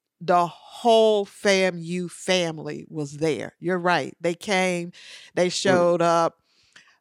the whole FAMU family was there. You're right. They came, they showed up.